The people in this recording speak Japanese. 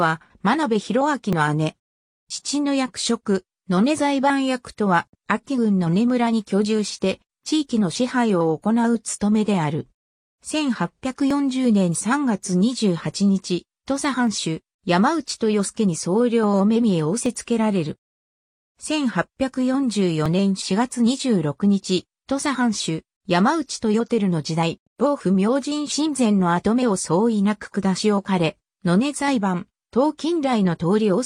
は、真鍋弘明の姉。父の役職、野根財番役とは、秋郡の根村に居住して、地域の支配を行う務めである。1840年3月28日、土佐藩主、山内豊助に総領を目見へ仰せつけられる。1844年4月26日、土佐藩主、山内豊照の時代、暴府明神神前の後目を相違なく下し置かれ、野根財番、当近来の通り仰